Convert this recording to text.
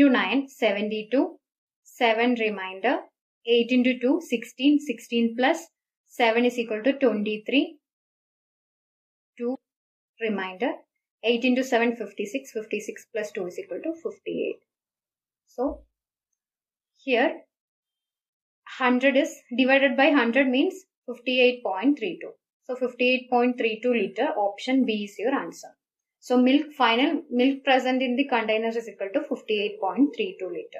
100 is divided by 100 means 58.32. So 58.32 liter option B is your answer. So milk final milk present in the container is equal to 58.32 liter.